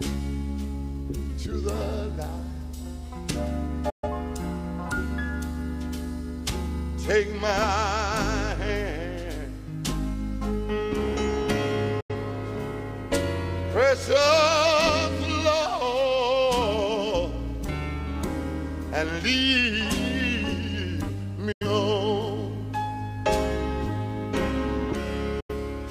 take my hand. Precious Lord, and lead me on.